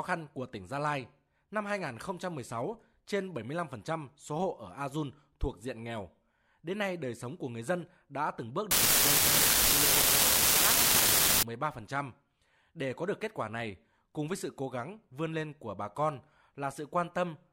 khăn của tỉnh Gia Lai. Năm 2016, trên 75% số hộ ở A Dun thuộc diện nghèo. Đến nay đời sống của người dân đã từng bước được nâng lên, tỷ lệ hộ nghèo ở xã chỉ còn khoảng 13%. Để có được kết quả này, cùng với sự cố gắng vươn lên của bà con, là sự quan tâm